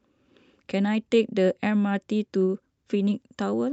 can I take the M R T to Phoenix Tower